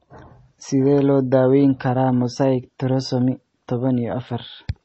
Sidee loo daweyn karaa mosaic trisomy toban iyo afar?